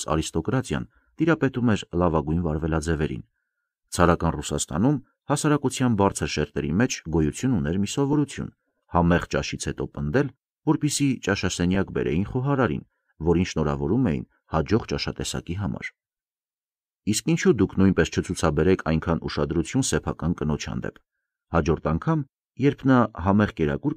արիստոկրատիան տիրապետում էր լավագույն վարվելաձևերին։ Ցարական Ռուսաստանում հասարակության բարձր շերտերի մեջ գոյություն ուներ մի սովորություն՝ համեղ ճաշից հետո պնդել, որpիսի ճաշասենյակ բերեին խոհարարին, որին շնորհավորում էին հաջող ճաշատեսակի համար։ Իսկ ինչու դուք նույնպես չցուցաբերեք այնքան ուշադրություն սեփական կնոջ հանդեպ։ Հաջորդ անգամ, երբ նա համեղ կերակուր